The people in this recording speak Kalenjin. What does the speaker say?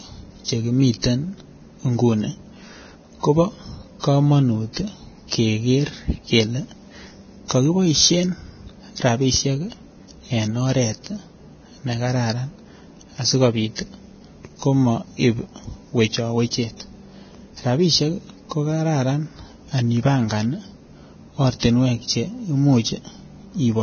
Che kimiten nguni kobo kamanut keger kele ko kiboisien rabisiek en oret ne kararan asikobit komoib wechowechet rabisiek ko Kararan anipangan ortinwek Che Imuch